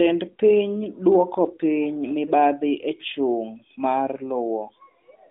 tend piny duoko piny mibadhi echung' mar lowo.